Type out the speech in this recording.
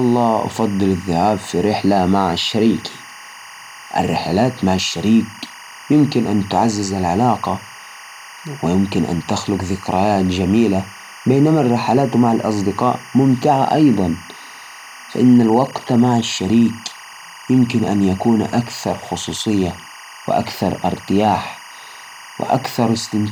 والله أفضل أروح رحلة مع أصدقائي لأن الرحلات مع الأصدقاء مليانه ضحك ومغامرات وذكريات حلوة نقدر نتشارك لحظات ممتعة ونسوي أشياء جنونية مع بعض أما مع الشريك فممكن تكون رحلة رومانسية لكن مع الأصدقاء فيها حرية أكثر وحماس